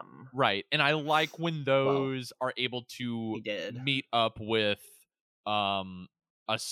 them right and i like when those well, are able to meet up with um a